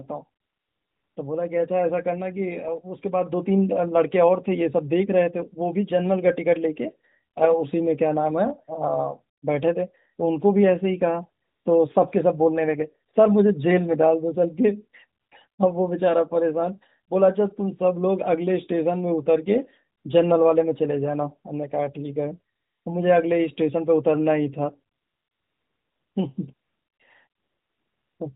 हूँ तो बोला कि अच्छा ऐसा करना कि अ, उसके बाद दो तीन अ, लड़के और थे ये सब देख रहे थे वो भी जनरल का टिकट लेके अ, उसी में क्या नाम है अ, बैठे थे तो उनको भी ऐसे ही कहा तो सबके सब बोलने लगे सर मुझे जेल में डाल दो चल के अब वो बेचारा परेशान बोला अच्छा तुम सब लोग अगले स्टेशन में उतर के जनरल वाले में चले जाना हमने कहा ठीक है तो मुझे अगले स्टेशन पे उतरना ही था